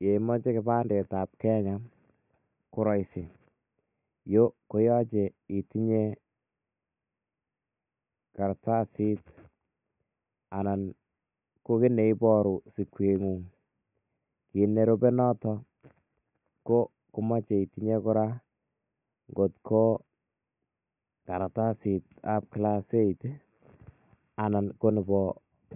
ye imoche kibandet ab Kenya ko roisi, yu koyoche itinye kartasit anan kit ne iboru sikengung, kit nerube notok koyoche itinye kora ngotko kartasit ab class eight anan ko nebo